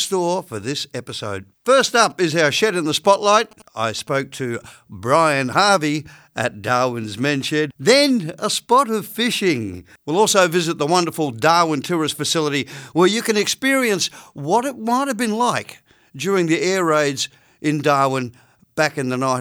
store for this episode. First up is our shed in the spotlight. I spoke to Brian Harvey at Darwin's Men Shed. Then a spot of fishing. We'll also visit the wonderful Darwin Tourist Facility where you can experience what it might have been like during the air raids in Darwin back in the